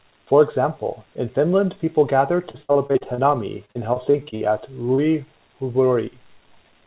For example, in Finland people gather to celebrate hanami in Helsinki at Roihuvuori.